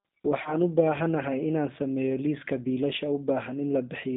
Waxaan u baahanahay inaan sameeyo liiska biilasha u baahan in la bixiyo